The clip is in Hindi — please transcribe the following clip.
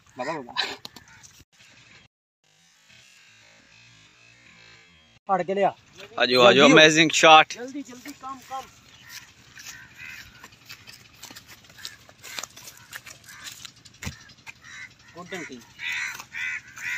ਬਾਬਾ ਬਾਬਾ फट के लिया आज आज अमेजिंग शॉट जल्दी जल्दी कम कम गुड थिंग